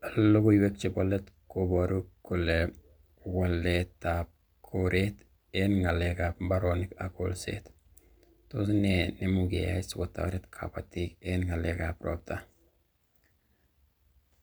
Lokowiek chepo let koporu kole walet ap koret ing ngaleka ap mbaronik ak kolset tos ne nemu keyai sikotaret kapatik ing ngalek ap ropta?